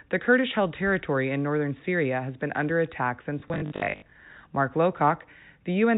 the Kurdish held territory in northern Syria has been under attack since Wednesday. Mark Lowcock, the UN's